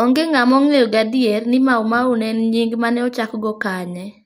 Onge ng'ama ong'eyo gadier ni Maumau ne en nying' ma ne ochakgo kanye.